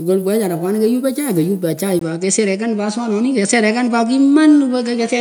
chai keyup pa chai kesherekean